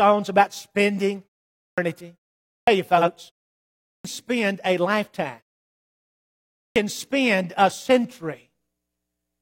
songs about spending eternity. you, folks, spend a lifetime, can spend a century,